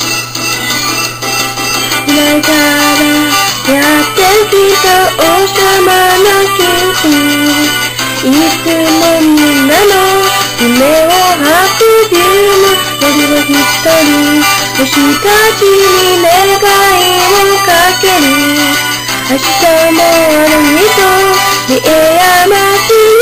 からやってきた王様キスいつもみんなの夢を運ぶの夜は一人星たちに願いをかける明日もあの日と出えますよ